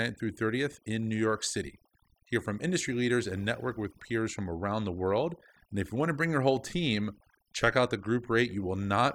through 30th in New York City. Hear from industry leaders and network with peers from around the world. And if you want to bring your whole team, check out the group rate. You will not